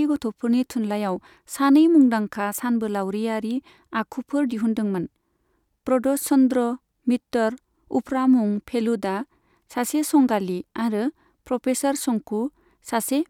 गथ'फोरनि थुनलायाव सानै मुंदांखा सानबोलावरियारि आखुफोर दिहुनदोंमोन, प्रदष चन्द्र मित्तर उफ्रा मुं फेलुदा, सासे संगालि, आरो प्र'फेसार शंकु, सासे